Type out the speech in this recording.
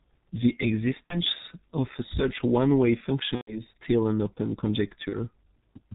The existence of such one-way functions is still an open conjecture.